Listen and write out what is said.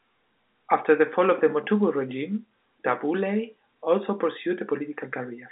After the fall of the Mobutu regime, Tabu Ley also pursued a political career.